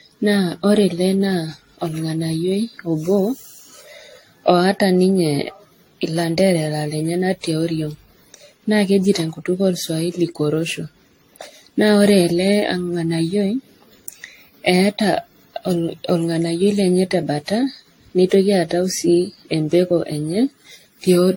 naa ore ele naa olng'anayioi obo, oata ninye ilaanterera lenyena te oriong', naa keji te enkutuk olswahili korosho, naa ore ele ng'anayioi, eata olng'anayioi lenye te bata, neitoki aatau sii empeko enye te oriong',